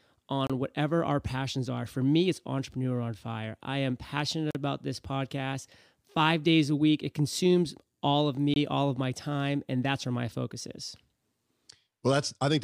on whatever our passions are. For me, it's Entrepreneur on Fire. I am passionate about this podcast five days a week. It consumes all of me, all of my time, and that's where my focus is. Well, that's I think